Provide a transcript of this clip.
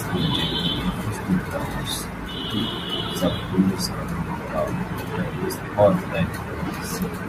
will delegate enforcement powers to subordinate governmental entities or private parties.